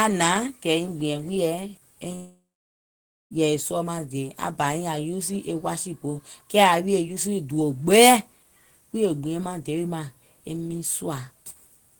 hnàŋ kɛ̀ èiŋ gbìàŋ̀ eiŋ gbìàŋ wùìyèɛ eiŋ yɛ̀ì e sɔɔ maŋ dèè, aŋ bȧ nyiŋ uusù wasìboò, kɛɛ yàwi è uusù è dùò gbeeɛ̀, kuŋ è gbiɛŋ maŋ deè wi màŋ e miŋ sòà.